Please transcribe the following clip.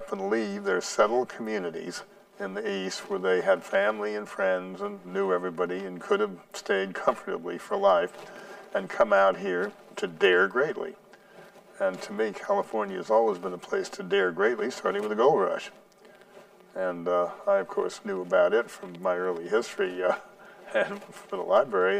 and leave their settled communities in the East where they had family and friends and knew everybody and could have stayed comfortably for life and come out here to dare greatly. And to me, California has always been a place to dare greatly, starting with the gold rush. And uh, I, of course, knew about it from my early history uh, and for the library